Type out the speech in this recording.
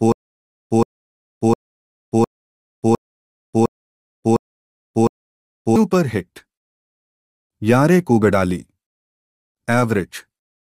super hit यारे कूगडाली average